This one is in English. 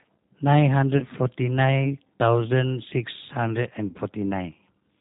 nine hundred forty nine thousand six hundred and forty nine